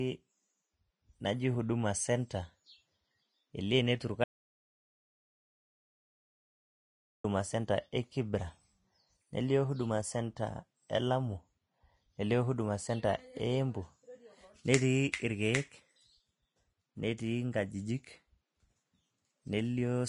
naji Huduma Centre, elio ene Turkana, Huduma Centre e Kibra, nelio Huduma Centre e Lamu, nelio Huduma Centre e Embu, netii irkeek, netii inkajijik, nelio